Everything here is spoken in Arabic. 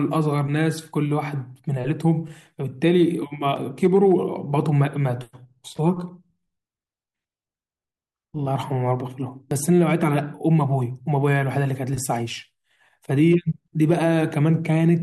الاصغر ناس في كل واحد من عيلتهم فبالتالي هم كبروا بعضهم ماتوا وصلك الله يرحمه ويربط له بس انا وقعت على ام ابويا ام ابويا الوحيده اللي كانت لسه عايشه فدي دي بقى كمان كانت